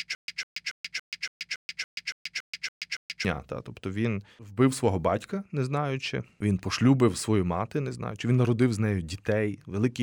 що незнання, та тобто він вбив свого батька, не знаючи, він пошлюбив свою мати, не знаючи, він народив з нею дітей, великий